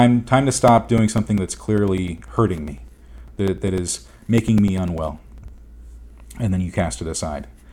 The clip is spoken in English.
time time to stop doing something that's clearly hurting me, that, that is making me unwell. And then you cast it aside.